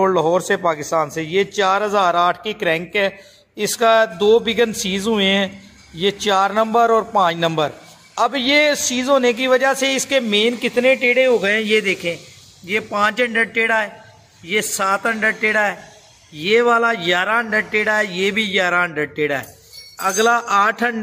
road Lahore से पाकिस्तान से ये चार हज़ार आठ की क्रैंक है इसका दो बिगन सीज़ हुए हैं ये चार नंबर और पाँच नंबर अब ये सीज़ होने की वजह से इसके मेन कितने टेढ़े हो गए हैं ये देखें ये पाँच हंड्रेड टेढ़ा है ये सात हंड्रेड टेढ़ा है ये वाला ग्यारह हंड्रेड टेढ़ा है ये भी ग्यारह हंड्रेड टेढ़ा है अगला आठ